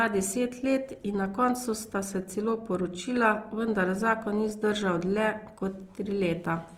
deset let in na koncu sta se celo poročila, vendar zakon ni zdržal dlje kot tri leta.